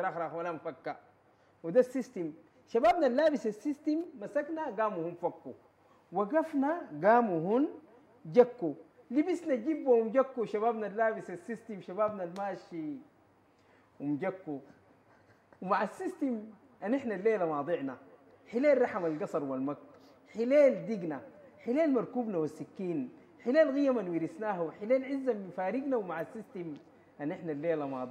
ترخرخ ولا مفكه وده السيستم شبابنا اللابس السيستم مسكنا قاموا هم فكوا وقفنا قاموا هم جكوا لبسنا جيب ومجكو شبابنا اللابس السيستم شبابنا الماشي ومجكو ومع السيستم أن إحنا الليلة ماضعنا حلال رحم القصر والمك حلال دقنا حلال مركوبنا والسكين حلال غيما ورثناها وحلال عزا مفارقنا فارقنا ومع السيستم أن إحنا الليلة